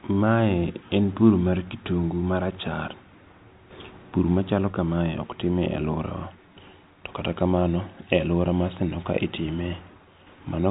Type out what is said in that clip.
Mae en pur mar kitungu marachar. Pur machalo kamae ok time aluora wa. To kata kamano e aluora maseneno ka itime mano